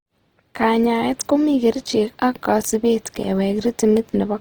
Kanyaeet komii kericheeek ak kasibeet keweek ritimit nebo